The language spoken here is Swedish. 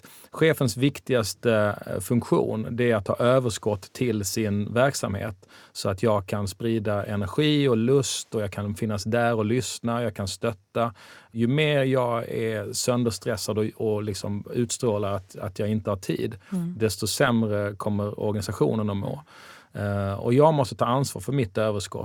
chefens viktigaste eh, funktion, det är att ha överskott till sin verksamhet. Så att jag kan sprida energi och lust och jag kan finnas där och lyssna, jag kan stötta. Ju mer jag är sönderstressad och, och liksom utstrålar att, att jag inte har tid, mm. desto sämre kommer organisationen att må. Eh, och jag måste ta ansvar för mitt överskott.